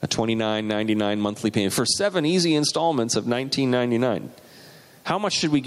a $29.99 monthly payment for seven easy installments of $19.99. How much should we